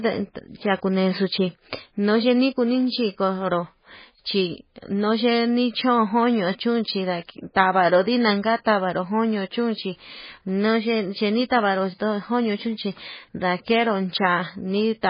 yakunexu chi nuyini kuni chiko'o nró chi nuyeni chón on, ñon chunchi tavaru nikaka tavaru juño chuunchi nuu yee chitavanru chó koño yunchi, ndakenro cha'a ndita